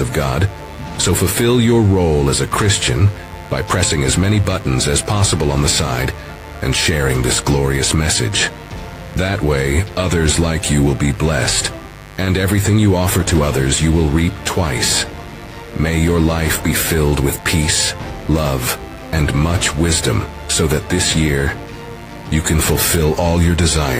of God, so fulfill your role as a Christian by pressing as many buttons as possible on the side and sharing this glorious message. That way, others like you will be blessed, and everything you offer to others you will reap twice. May your life be filled with peace, love, and much wisdom so that this year you can fulfill all your desires.